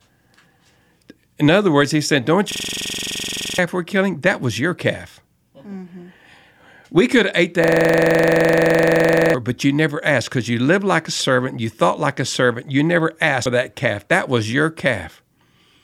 In other words, he said, Don't calf we're killing? That was your calf. Mm-hmm. We could have ate that it, but you never asked because you lived like a servant, you thought like a servant, you never asked for that calf. That was your calf.